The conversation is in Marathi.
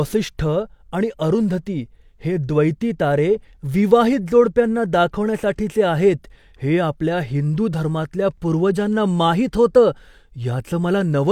वसिष्ठ आणि अरुंधती हे द्वैती तारे विवाहित जोडप्यांना दाखवण्यासाठीचे आहेत हे आपल्या हिंदू धर्मातल्या पूर्वजांना माहीत होतं, याचं मला नवल